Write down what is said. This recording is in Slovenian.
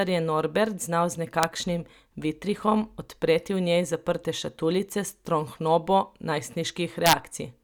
je Norbert znal z nekakšnim vitrihom odpreti v njej zaprte šatuljice s trohnobo najstniških reakcij.